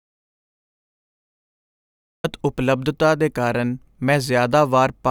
ਸੀਮਤ ਉਪਲੱਬਧਤਾ ਦੇ ਕਾਰਨ, ਮੈਂ ਜ਼ਿਆਦਾ ਵਾਰ